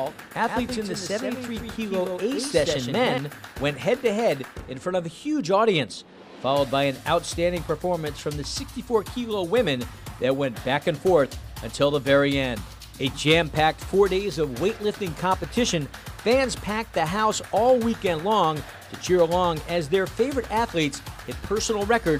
athletes in the 73 kilo A session men went head to head in front of a huge audience, followed by an outstanding performance from the 64 kilo women that went back and forth until the very end. A jam packed four days of weightlifting competition, fans packed the house all weekend long to cheer along as their favorite athletes hit personal records